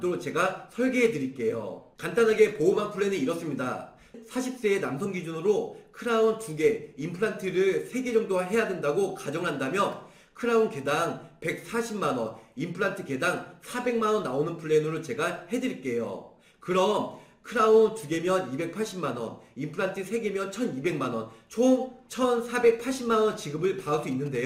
제가 설계해 드릴게요. 간단하게 보호망 플랜은 이렇습니다. 40세의 남성 기준으로 크라운 2개, 임플란트를 3개 정도 해야 된다고 가정한다면 크라운 개당 140만원, 임플란트 개당 400만원 나오는 플랜으로 제가 해드릴게요. 그럼 크라운 2개면 280만원, 임플란트 3개면 1200만원, 총 1480만원 지급을 받을 수 있는데요.